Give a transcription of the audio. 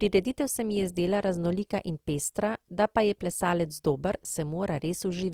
Prireditev se mi je zdela raznolika in pestra, da pa je plesalec dober, se mora res